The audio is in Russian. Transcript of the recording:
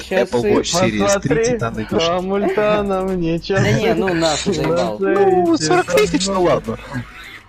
Apple Watch Series 3 Титаны а мне часы. Да не, ну нахуй заебал. Ну, 40 тысяч, ну ладно.